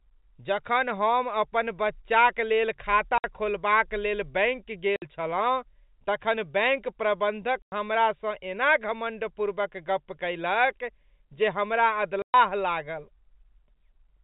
जखन हम अपन बच्चाक लेल खाता खोलबाक लेल बैंक गेल छलहुँ तखन बैंक प्रबंधक हमरासँ एना घमंडपूर्वक गप्प कयलक जे हमराअधलाह लागल ।